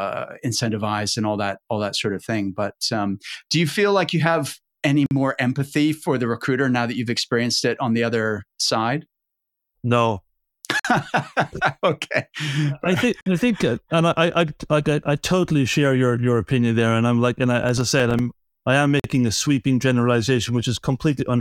uh, incentivized and all that all that sort of thing. But um, do you feel like you have any more empathy for the recruiter now that you've experienced it on the other side? No. okay. I think I think, uh, and I I, I I totally share your your opinion there, and I'm like, and I, as I said, I'm I am making a sweeping generalization, which is completely